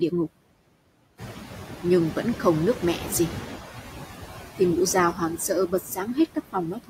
địa ngục. Nhưng vẫn không nước mẹ gì. Thì mụ già hoàng sợ bật sáng hết các phòng đó